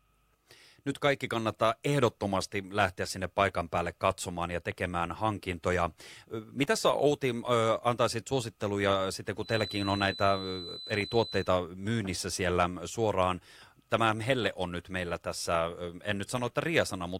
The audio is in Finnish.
nyt kaikki kannattaa ehdottomasti lähteä sinne paikan päälle katsomaan ja tekemään hankintoja. Mitä sä Outi antaisit suositteluja sitten, kun teilläkin on näitä eri tuotteita myynnissä siellä suoraan tämä helle on nyt meillä tässä, en nyt sano, että riasana,